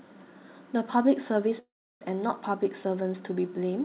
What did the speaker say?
the Public Service and not public servants to be blamed